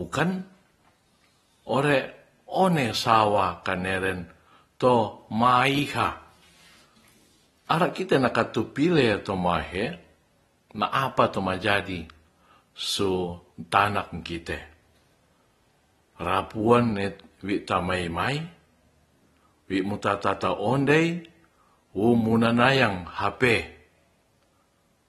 ore'one sawa kaneren to mahi'ha ara'kite nakatupile to'wahe na'apa tomajadi su tana'kite rapuanne wi'tamai-mai wi'mutata ondei wumunanayang hape